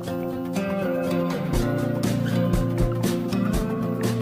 Thank you.